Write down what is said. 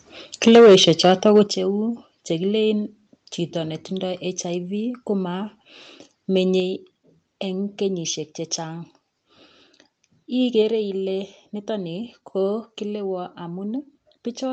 kileweshe choto ko cheu chekilin chito netindoi HIV komamenyei eng kenyishek chechang igere ile nitoni ko kilewo pichoto